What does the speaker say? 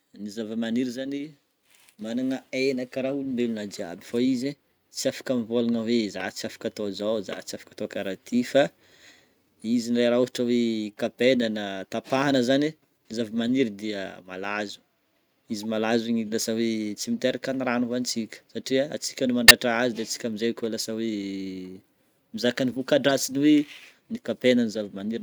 ny zava-maniry zany managna aina karaha olo jiaby fô izy tsy afaka mivolagna hoe zah tsy afaka atao zao, zah tsy afaka atao karaha ty fa izy ndray raha ohatra hoe kapaina na tapahana zany zava-maniry dia malazo, izy malazo igny lasa hoe tsy miteraka ny rano ho antsika satria antsika no mandratra azy, de antsika am'zay koa lasa hoe mizaka ny voka-dratsiny hoe nikapaina ny zava-maniry